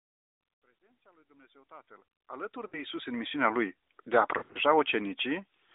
Prezența lui Dumnezeu Tatăl, alături Iisus în misiunea lui de a proteja ucenicii,